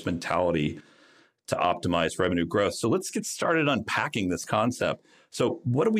mentality to optimize revenue growth. So let's get started unpacking this concept. So, what do we